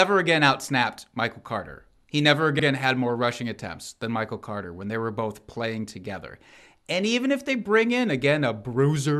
never again outsnapped michael carter he never again had more rushing attempts than michael carter when they were both playing together and even if they bring in again a bruiser